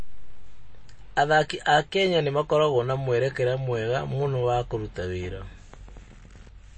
Athaki a Kenya nĩ makoragwo na mwerekera mwega mũno wa kũruta wĩra.